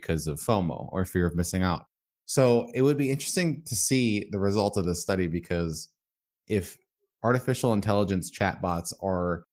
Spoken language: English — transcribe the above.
because of FOMO or fear of missing out. So it would be interesting to see the result of this study because if artificial intelligence chatbots are